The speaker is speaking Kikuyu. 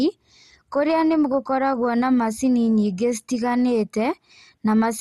kũrĩa nĩgũkoragwo na macini nyingĩ itiganĩte, na macini